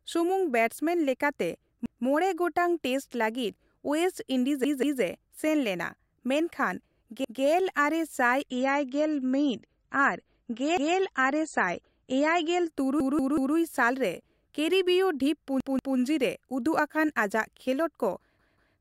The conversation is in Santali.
ᱥᱩᱢᱩᱝ ᱵᱮᱴᱥᱢᱮᱱ ᱞᱮᱠᱟᱛᱮ ᱢᱚᱬᱮ ᱜᱚᱴᱟᱝ ᱴᱮᱥᱴ ᱞᱟᱹᱜᱤᱫ ᱳᱭᱮᱥᱴ ᱤᱱᱰᱤᱡᱮ ᱥᱮᱱ ᱞᱮᱱᱟ, ᱢᱮᱱᱠᱷᱟᱱ ᱜᱮᱞ ᱟᱨᱮ ᱥᱟᱭ ᱮᱭᱟᱭ ᱜᱮᱞ ᱢᱚᱤᱛ ᱟᱨ ᱜᱮᱞ ᱟᱨᱮ ᱥᱟᱭ ᱮᱭᱟᱭᱜᱮᱞ ᱛᱩᱨᱩᱭ ᱥᱟᱞ ᱨᱮ ᱠᱮᱨᱤᱵᱤᱭᱚ ᱰᱷᱤᱯᱯᱩᱸᱡᱤ ᱨᱮ ᱩᱫᱩᱜ ᱟᱠᱟᱱ ᱟᱡᱟᱜ ᱠᱷᱮᱞᱚᱸᱰ ᱠᱚ